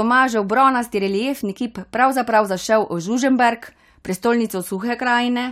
Tomažev bronasti reliefni kip pravzaprav zašel v Žužemberk, prestolnico Suhe krajine?